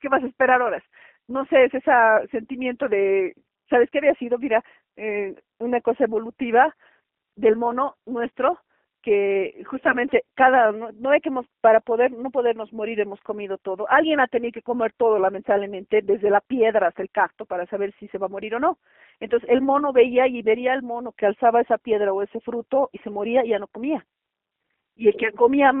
que vas a esperar horas. No sé, es ese sentimiento de, ¿sabes qué había sido? Mira, eh, una cosa evolutiva del mono nuestro, que justamente cada, no, no ve que hemos, para poder, no podernos morir, hemos comido todo. Alguien ha tenido que comer todo, lamentablemente, desde la piedra hasta el cacto, para saber si se va a morir o no. Entonces, el mono veía y vería al mono que alzaba esa piedra o ese fruto y se moría y ya no comía y el que comía